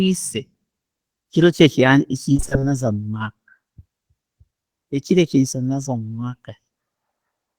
Ekiro kyesemeeza mumuhanda,